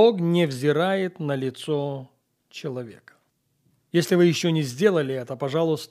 не взирает на лицо человека. Если вы еще не сделали это, пожалуйста,